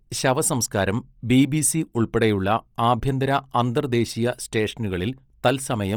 ശവസംസ്കാരം ബിബിസി ഉൾപ്പെടെയുള്ള ആഭ്യന്തര, അന്തർദേശീയ സ്റ്റേഷനുകളിൽ തത്സമയം